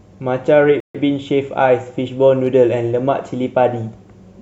Matcha Red Bean Shaved Ice Fishball Noodle and Lemak Cili Padi